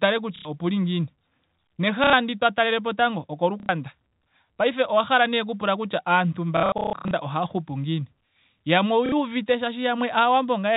tale kutya opuli ngiini. Nehala ndi twa talelepo tango okolukanda. Paife owa hala nee oku pula kutya aantu mba yokolukanda ohaa hupu ngiini. Yamwe owuya uvite molwaashoka yamwe aawambo ngaa